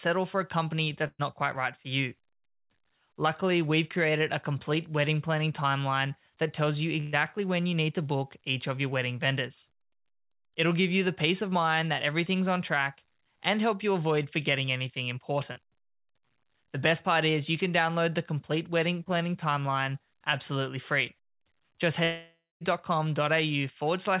settle for a company that's not quite right for you. Luckily, we've created a complete wedding planning timeline that tells you exactly when you need to book each of your wedding vendors. It'll give you the peace of mind that everything's on track and help you avoid forgetting anything important. The best part is you can download the complete wedding planning timeline absolutely free just head sigley.com.au forward slash